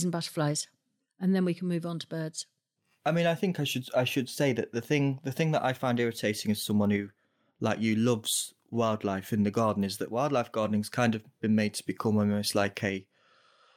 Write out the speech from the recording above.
and butterflies, and then we can move on to birds. I mean, I think I should I should say that the thing the thing that I find irritating as someone who, like you, loves wildlife in the garden is that wildlife gardening's kind of been made to become almost like a